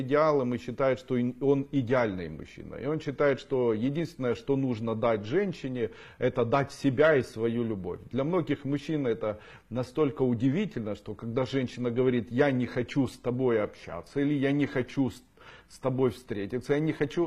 идеалом и считает, что он идеальный мужчина. И он считает, что единственное, что нужно дать женщине, это дать себя и свою любовь. Для многих мужчин это настолько удивительно, что когда женщина говорит, я не хочу с тобой общаться, или я не хочу с тобой встретиться, я не хочу,